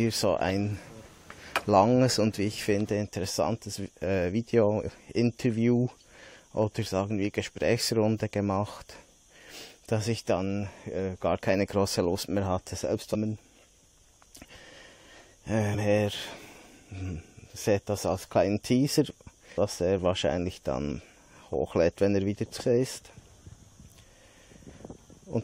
so ein langes und wie ich finde interessantes äh, Video-Interview oder sagen wir Gesprächsrunde gemacht, dass ich dann äh, gar keine große Lust mehr hatte, selbst filmen. Äh, her hm, seht das als kleinen Teaser das er wahrscheinlich dann hochlädt, wenn er wieder zu Hause ist. Und